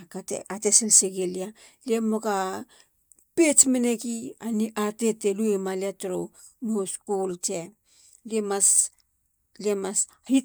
kate ate sileg lia. lie moaga peits menegi a ni atei ti luma lia turu school. tse. lie mas